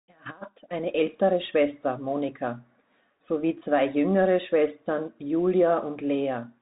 Er hat eine ältere Schwester, Monika, sowie zwei jüngere Schwestern, Julia und Leah.